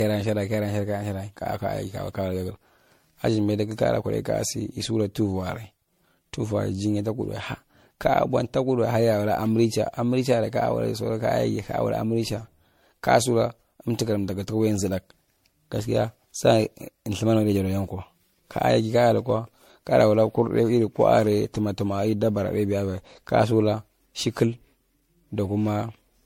kayera shara kayaran sharae kayeran sharae kaaka kaa yegi kaara wuyadar ajizimbia dar kaa laa kwudai kaasi yisuwala tuv’vwa area tuvvwa area jinggae takudwae ha takudwan har yiwula amirincha amirincha kaa wula da sauran kaa yegi kaa wula amirin cha kaa suwula emtukar ndaku tuka wuyan zudtdak gaskia saan lthuman ma itajaduwae yenkwa kaa yegi kaa lukwa kaa la wula kur ne kaana kwa area tumma tumma nai biya dabbara aivae kaa su wula shikkil dakuma